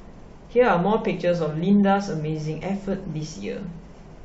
here are more pictures of Linda's amazing effort this year